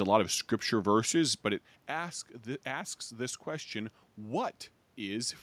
a lot of scripture verses, but it ask th- asks this question What is